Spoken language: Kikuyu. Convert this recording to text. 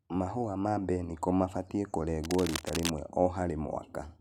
Mahũa ma mbeniko mabatie kũrengwo rita rĩmwe o harĩ mwaka.